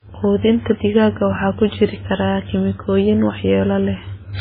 Quudinta digaaga waxa ku jiri kara kiimikooyin waxyeello leh.